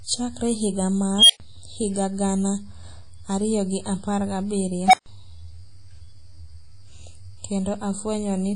chakre higa mar higa gana ariyo gi apar gabiriyo kendo afwenyo ni